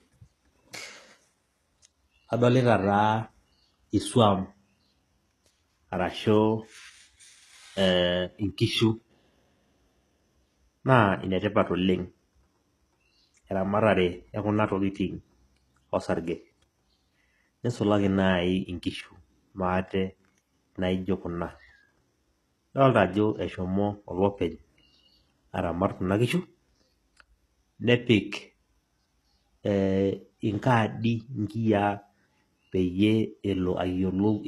Adolita taa isuam, arashu eeh inkishu. Naa inetipat oleng' eramatare oo kuna tokitin osarge, nisulaki naii inkishu maate naijo kuna. Adoolta ajo eshomo olopeny aramat kuna kishu, nepik eeh inkaadi inkiyia peyie elo ayielou